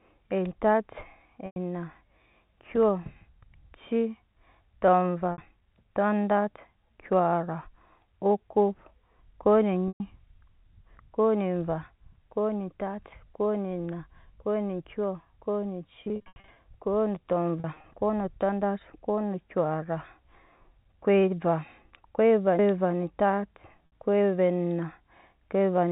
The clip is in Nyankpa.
etat enaa kyɔ cii tova todat kyɔra okop kopne kopeva kop netat kop ne naa kpo ne kyo kop no cii kop no tɔva kop no todat kop no kyore koiva koiva ne va ne tat koivane na koiva